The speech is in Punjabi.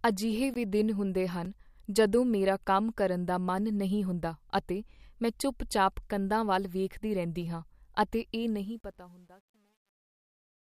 ਅਜਿਹੇ ਵੀ ਦਿਨ ਹੁੰਦੇ ਹਨ ਜਦੋਂ ਮੇਰਾ ਕੰਮ ਕਰਨ ਦਾ ਮਨ ਨਹੀਂ ਹੁੰਦਾ ਅਤੇ ਮੈਂ ਚੁੱਪਚਾਪ ਕੰਧਾਂ ਵੱਲ ਵੇਖਦੀ ਰਹਿੰਦੀ ਹਾਂ ਅਤੇ ਇਹ ਨਹੀਂ ਪਤਾ ਹੁੰਦਾ ਕੀ ਮੈਂ ਅਜਿਹਾ ਕਿਉਂ